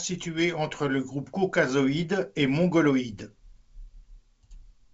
situés entre le groupe caucasoïde et mongoloïde.